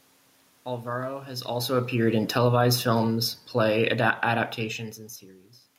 Alvaro has also appeared in televised films, play adaptations, and series.